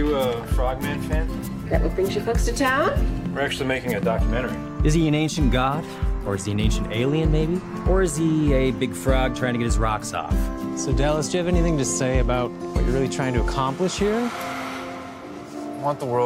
you a Frogman fan? That what brings you folks to town? We're actually making a documentary. Is he an ancient god? Or is he an ancient alien, maybe? Or is he a big frog trying to get his rocks off? So, Dallas, do you have anything to say about what you're really trying to accomplish here? I want the world